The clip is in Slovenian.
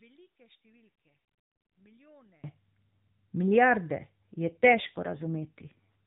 Velike številke, milijone, milijarde, je težko razumeti.